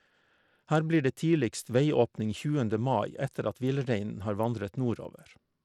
Her blir det tidligst veiåpning 20. mai etter at villreinen har vandret nordover.